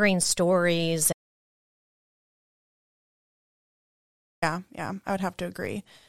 stories Yeah, yeah, I would have to agree.